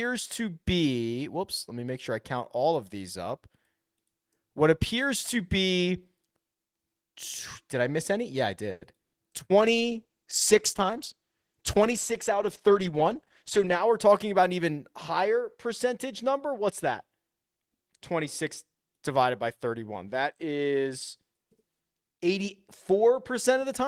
to be, whoops, let me make sure I count all of these up. What appears to be did I miss any? Yeah, I did. 26 times, 26 out of 31. So now we're talking about an even higher percentage number. What's that? 26 divided by 31. That is 84% of the